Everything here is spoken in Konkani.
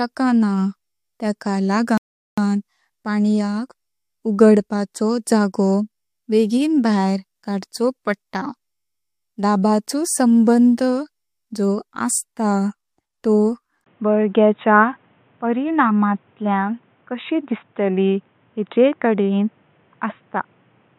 शकां तेक लागां पाणीयाक उगडपाचो जगों बेगिनं भयर कडचो पडता। डबाचो संबंध जो आसता तो बालग्याच्या परिणामांतल्यां कशी दिसटली हेचे कदेनं आसता।